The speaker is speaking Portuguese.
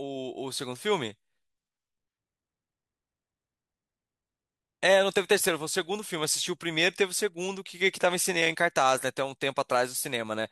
o, o segundo filme? É, não teve terceiro, foi o segundo filme. Assisti o primeiro, teve o segundo que, que tava em cinema, em cartaz, né? Até um tempo atrás do cinema, né?